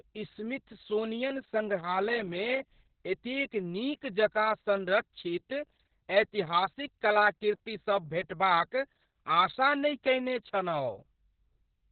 Smithsonian सङ्ग्रहालयमे एतेक नीक जकाँ संरक्षित्त ऐतिहासिक कलाकृतिसभ भेंटबाक आशा नहि केने छलहुँ।